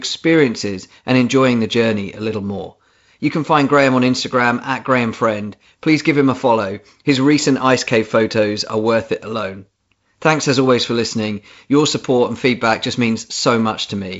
experiences and enjoying the journey a little more. You can find Graham on Instagram at GrahamFriend. Please give him a follow. His recent ice cave photos are worth it alone. Thanks as always for listening. Your support and feedback just means so much to me.